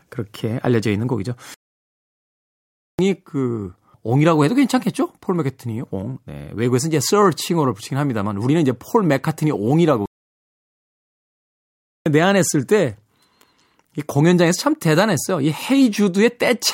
그렇게 알려져 있는 곡이죠. 옹이 그 옹이라고 해도 괜찮겠죠? 폴 맥카트니 옹. 네, 외국에서 이제 서울 칭호를 붙이긴 합니다만 우리는 이제 폴 맥카트니 옹이라고 내한했을 때 이 공연장에서 참 대단했어요. 이 헤이주드의